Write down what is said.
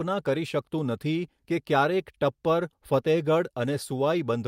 કરી શકતું નથી કે ક્યારેક ટપ્પર, ફતેહગઢ અને સુવાઈ